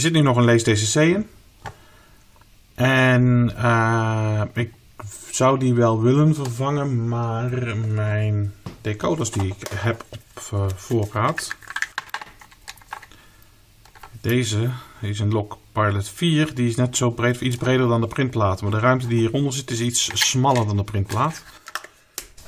zit nu nog een lees DCC in. En ik zou die wel willen vervangen, maar mijn decoders die ik heb op eh, voorraad. Deze is een Lock Pilot 4. Die is net zo breed iets breder dan de printplaat. Maar de ruimte die hieronder zit is iets smaller dan de printplaat.